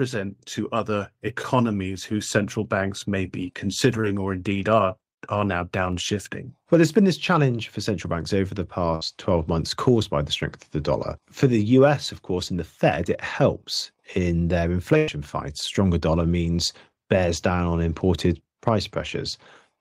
present to other economies whose central banks may be considering or indeed are? Are now downshifting. Well, there's been this challenge for central banks over the past 12 months caused by the strength of the dollar. For the US, of course, and the Fed, it helps in their inflation fight. Stronger dollar means bears down on imported price pressures.